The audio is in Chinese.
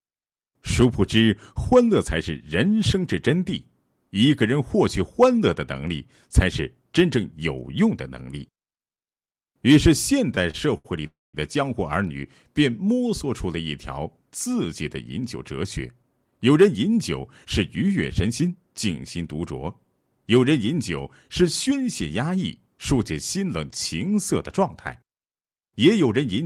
殊不知，欢乐才是人生之真谛。一个人获取欢乐的能力，才是真正有用的能力。于是，现代社会里的江湖儿女便摸索出了一条自己的饮酒哲学：有人饮酒是愉悦身心、静心独酌；有人饮酒是宣泄压抑、疏解心冷情涩的状态；也有人饮